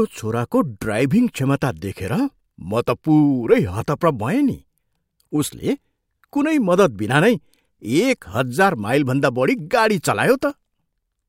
छोराको ड्राइभिङ क्षमता देखेर म त पुरै हतप्रभ भएँ नि! उसले कुनै मद्दतबिना नै एक हजार माइलभन्दा बढी गाडी चलायो त!